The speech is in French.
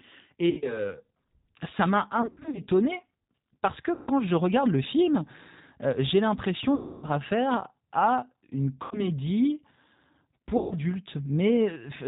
Et ça m'a un peu étonné parce que quand je regarde le film, euh, j'ai l'impression affaire à une comédie pour adultes, mais